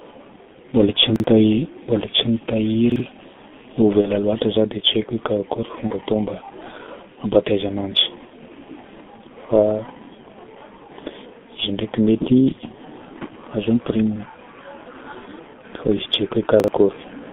Mbola tsy nitahi- mbola tsy nitahiry ovy ela loatra za dia tsy haiko hoe karakory fomba atao mba hampateza ananjy. Fa izy ndraiky mety azo ampirimina, fa izy tsy haiko hoe karakory.